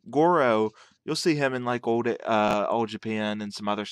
Goro, you'll see him in like old uh, old Japan and some other